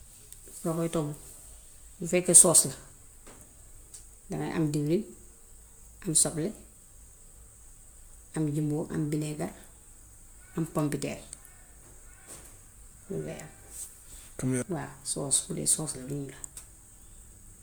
Soo koy toggu, bu fekkee soos daŋaay am diwlin, am soble, a jimboo, am bineegar, am pompiteer. Lool day am waaw soos bu dee soos la lii la.